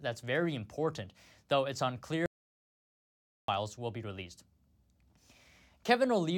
that's very important, though it's unclear files will be released. Kevin O'Leary